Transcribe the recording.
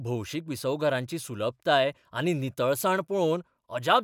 भौशीक विसवघरांची सुलभताय आनी नितळसाण पळोवन अजाप